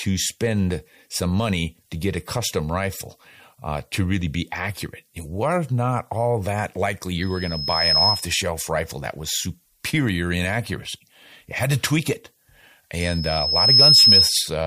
to spend some money to get a custom rifle. Uh, to really be accurate, it was not all that likely you were going to buy an off the shelf rifle that was superior in accuracy. You had to tweak it. And uh, a lot of gunsmiths uh,